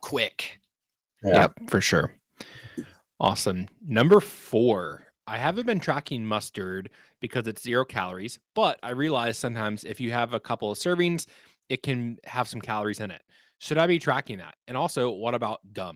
quick. Yeah. Yep, for sure. Awesome. Number four. I haven't been tracking mustard because it's zero calories, but I realize sometimes if you have a couple of servings, it can have some calories in it. Should I be tracking that? And also, what about gum?